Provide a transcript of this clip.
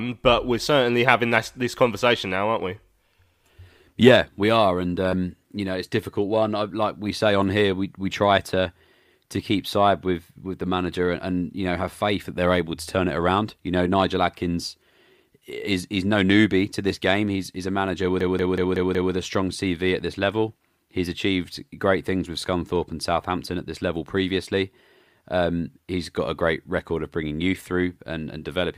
but we're certainly having this, this conversation now, aren't we? Yeah, we are, and um, you know it's difficult one. I, like we say on here, we, we try to to keep side with with the manager and, and, you know have faith that they're able to turn it around. You know, Nigel Adkins is is no newbie to this game. He's he's a manager with a strong CV at this level. He's achieved great things with Scunthorpe and Southampton at this level previously. Um, he's got a great record of bringing youth through and, and developing